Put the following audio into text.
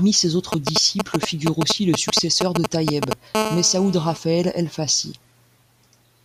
ses autres disciples figure aussi le successeur de Taïeb, Messaoud-Raphaël El-Fassi.